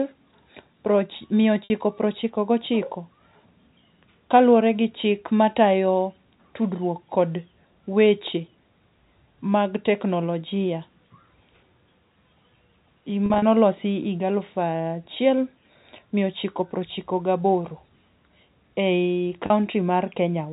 miya ochiko piero ochiko gochiko kaluwore gi chik matayo tudruok kod weche mag teknolojia im mano losi iga alufu achiel miya ochiko piero ochiko gaboro ei kaonti mar Kenya